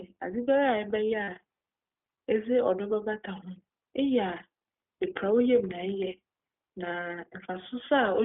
adze biara ebjyj edze cdc bjbata ho no, eyjj a epra wo yamu na eyj na mfaso so a